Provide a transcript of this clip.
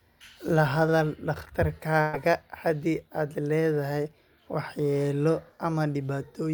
La hadal dhakhtarkaaga haddii aad leedahay waxyeelo ama dhibaatooyin